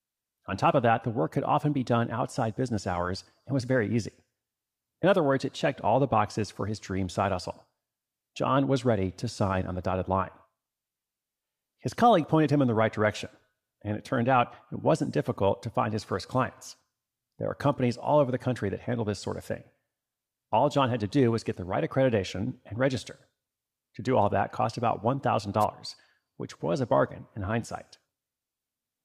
On top of that, the work could often be done outside business hours and was very easy. In other words, it checked all the boxes for his dream side hustle. John was ready to sign on the dotted line. His colleague pointed him in the right direction, and it turned out it wasn't difficult to find his first clients. There are companies all over the country that handle this sort of thing. All John had to do was get the right accreditation and register. To do all that cost about $1,000, which was a bargain in hindsight.